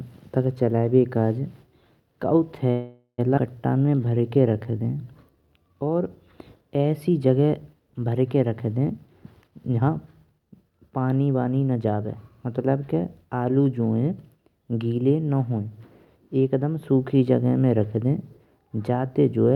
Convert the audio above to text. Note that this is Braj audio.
तक चलैयेवे काज, काऊ थैला कट्टा में भर कें रख देन। और ऐसी जगह भर कें रख देन, जहां पानी वानी न जाये। मतलब के आलू जो है गीले न होयें, एकदम सुखी जगह में रख दे जाते जो